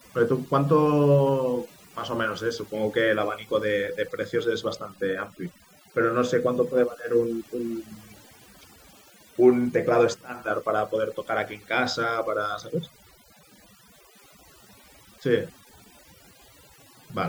Pero tú, ¿cuánto más o menos es? Supongo que el abanico de, de precios es bastante amplio, pero no sé cuánto puede valer un, un, un teclado estándar para poder tocar aquí en casa, para, ¿sabes? Sí, vale,